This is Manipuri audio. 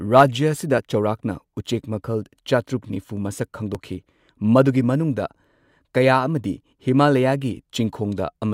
ꯔꯥꯖ꯭ꯌ ꯑꯁꯤꯗ ꯆꯥꯎꯔꯥꯛꯅ ꯎꯆꯦꯛ ꯃꯈꯜ ꯆꯥꯇ꯭ꯔꯨꯛ ꯅꯤꯐꯨ ꯃꯁꯛ ꯈꯪꯗꯣꯛꯈꯤ꯫ ꯃꯗꯨꯒꯤ ꯃꯅꯨꯡꯗ ꯀꯌꯥ ꯑꯃꯗꯤ ꯍꯤꯃꯥꯂꯌꯥꯒꯤ ꯆꯤꯡꯈꯣꯡꯗ